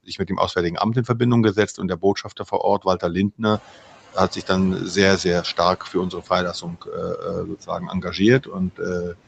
sich mit dem Auswärtigen Amt in Verbindung gesetzt und der Botschafter vor Ort, Walter Lindner, hat sich dann sehr, sehr stark für unsere Freilassung äh, sozusagen engagiert und äh,